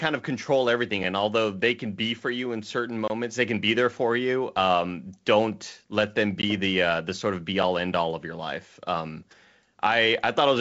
kind of control everything. And although they can be for you in certain moments, they can be there for you. Um, don't let them be the uh, the sort of be all end all of your life. Um, I I thought it was